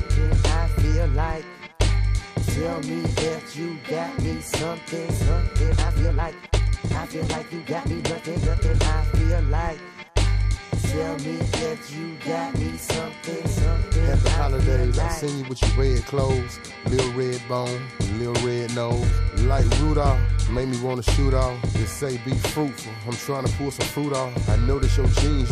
I feel like, tell me that you got me something, something. I feel like, I feel like you got me nothing. tell me Happy holidays, I seen you with your red clothes, little red bone, little red nose. Like Rudolph, made me wanna shoot off. Just say be fruitful, I'm trying to pull some fruit off. I notice your jeans,